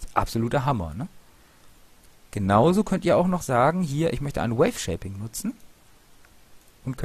ist absoluter Hammer, ne? Genauso könnt ihr auch noch sagen, hier, ich möchte ein Wave Shaping nutzen und